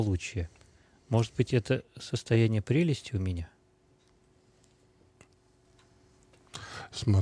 благополучие? Может быть, это состояние прелести у меня?